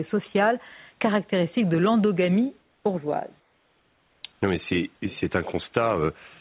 et social caractéristique de l'endogamie bourgeoise. Non mais c'est un constat euh,